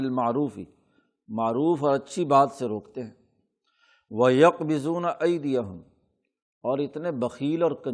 معروف ہی معروف اور اچھی بات سے روکتے ہیں وہ یک بزون عیدیا ہوں اور اتنے بخیل اور